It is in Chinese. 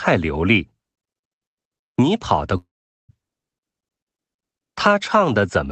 太流利。你跑得他唱的怎么